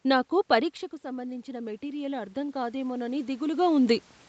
నాకు పరీక్షకు సంబంధించిన మెటీరియల్ అర్థం కాదేమోనని దిగులుగా ఉంది.